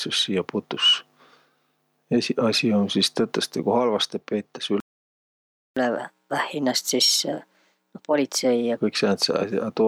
siiäq putus. Esiqasi um sis tõtõstõ, ku halvastõ peetäs ülevä- -väh hinnäst, sis noh, politsei ja kõik sääntseq as'aq, a tuu